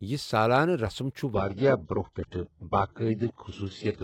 یہِ سالانہٕ رسم چھٖٗ وارِیاہ برونہہ پیٹھہٕ باقٲیدٕ خصوصِیت